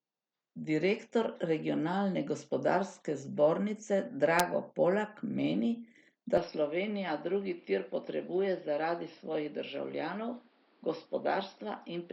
Direktor Regionalne gospodarske zbornice Drago Polak meni, da Slovenija drugi tir potrebuje zaradi svojih državljanov, gospodarstva in